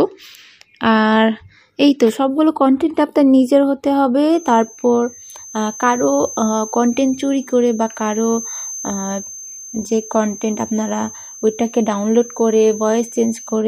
আর এই তো সবগুলো কন্টেন্ট আপনার নিজের হতে হবে তারপর কারো কন্টেন্ট চুরি করে বা কারো যে কন্টেন্ট আপনারা ওইটাকে ডাউনলোড করে ভয়েস চেঞ্জ করে